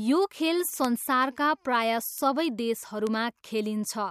यो खेल संसारका प्रायः सबै देशहरूमा खेलिन्छ।